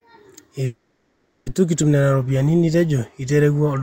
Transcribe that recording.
eitu kitum nena ropiyani nitejo iterewua